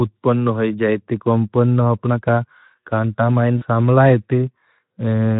उत्पन होई जायती, कौंपन अपना कांटा माईन सामलायती